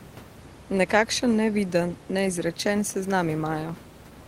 Nekakšen neviden, neizrečen seznam imajo.